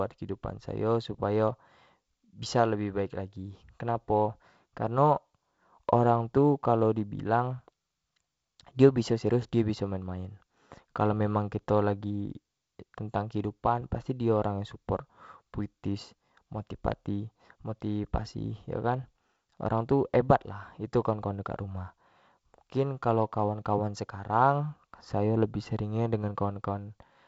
kehidupan sayo supayo, bisa lebih baik lagi, kenapo kareno orang tu kalau di bilang dio biso serius, dio biso main-main kalau memang kito lagi tentang kehidupan pasti dio orang ini support, puistis, motivasi yo kan, orang tu hebat lah itu kawan-kawan dekat rumah, mungkin kalau kawan-kawan sekarang sayo lebih sering nyo samo kawan-kawan